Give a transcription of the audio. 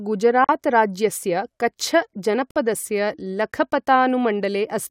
गुजरात राज्यस्य कच्छ जनपदस्य लखपतानुमण्डले अस्ति।